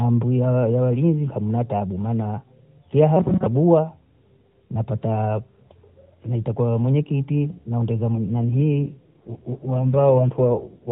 ambuya ya wali hizi kamna tabu mana, johantu nkabua, Napata mwiite kwa wamwenye kiti, naondeza munanihii wamba wantu wa